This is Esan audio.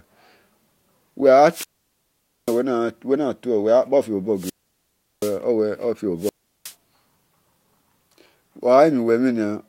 uwe gha gha yapkpia ofie ghi obo ogha khian lobire